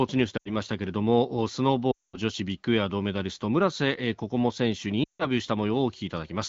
ーツニュースでましたけれども、スノーボ女子ビッグエア銅メダリスト、村瀬、ここも選手にビューした模様をお聞きいただきま